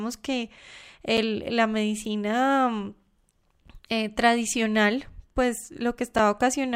que la medicina eh, tradicional pues lo que estaba ocasionando